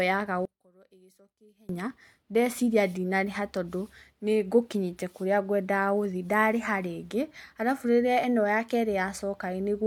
yaga gũkorwo ĩgĩcokio ihenya, ndeciria ndinarĩha tondũ nĩngũkinyĩte kũrĩa ngwendaga gũthiĩ, ndarĩha rĩngĩ, arabu rĩrĩa ĩno yakerĩ yacokarĩ, nĩguo